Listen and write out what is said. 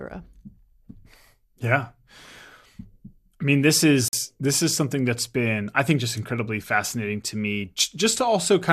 cetera. Yeah. I mean, this is this is something that's been, I think, just incredibly fascinating to me. Just to also kind